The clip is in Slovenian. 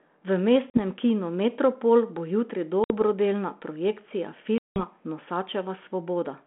V Mestnem kinu Metropol bo jutri dobrodelna projekcija filma Nosačeva svoboda.